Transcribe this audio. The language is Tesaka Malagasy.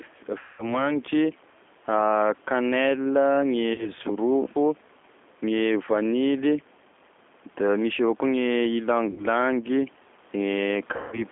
veromagnitry, canelle, gne zorofo, gne vanily da misy avao koa gne ylang ylang, gne